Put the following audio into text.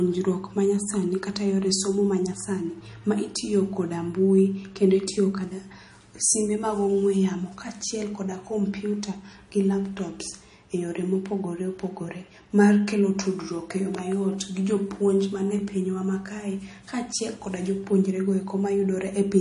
puonjruok manyasani kata yore somo manyasani ma itiyo koda mbui kendo itiyo koda simbe mag ong'ue yamo, kaachiel koda kompiuta gi laptops eyore mopogore opogore mar kelo tudruok e yo mayot gi jopuonj man e pinywa ma kae, kaachiel kod jopuonjrego eko mayudore e pinje